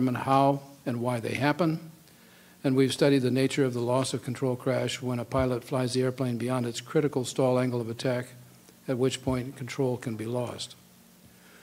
how and why they happen, and we've studied the nature of the loss of control crash when a pilot flies the airplane beyond its critical stall angle of attack, at which point control can be lost.